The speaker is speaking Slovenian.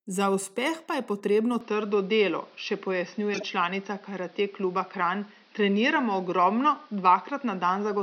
Za uspeh pa je potrebno trdo delo, še pojasnjuje članica karate kluba Kranj: "Treniram ogromno, dvakrat na dan